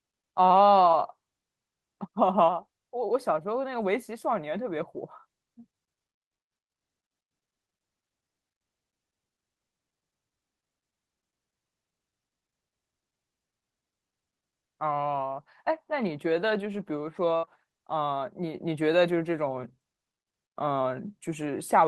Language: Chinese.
哦 哈哈，我我小时候那个围棋少年特别火哦。哎，那你觉得就是比如说，呃，你你觉得就是这种，嗯、就是下